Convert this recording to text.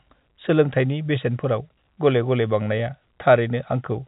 सोलोंथायनि बेसेनफोराव गले-गले बांनाया थारैनो आंखौ